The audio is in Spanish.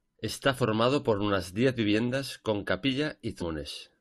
Está formado por unas diez viviendas con capilla y comunes.